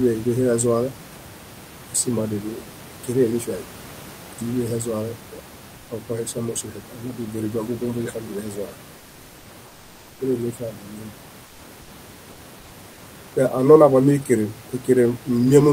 źidialeniḃehe ġazuale musimoadial íkerehe nifiai źíḃehe ezuale ṗohe síamasohe birĩbioḃobombo buxumiḃai ezuale íkerenze ifianzeɭã anonaḃami ékeren ékeren mímiamamiomom